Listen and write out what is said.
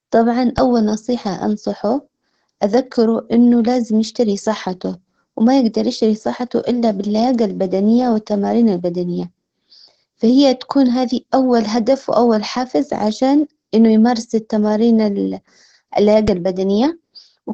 طبعا اول نصيحة انصحه اذكره انه لازم يشتري صحته وما يجدر يشتري صحته الا باللياجة البدنية والتمارين البدنية. فهي تكون هذي اول هدف واول حافز عشان انه يمارس التمارين اللياجة البدنية.